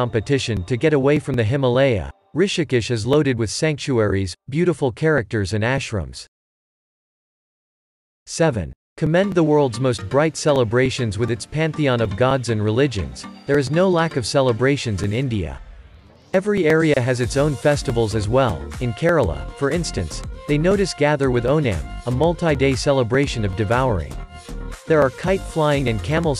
competition to get away from the Himalaya, Rishikesh is loaded with sanctuaries, beautiful characters and ashrams. 7. Commend the world's most bright celebrations with its pantheon of gods and religions, there is no lack of celebrations in India. Every area has its own festivals as well, in Kerala, for instance, they notice gather with Onam, a multi-day celebration of devouring. There are kite flying and camel